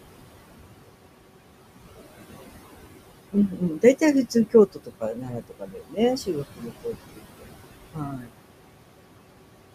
うんうん。大体普通京都とか奈良とかだよね。修学旅行っていうと。はい。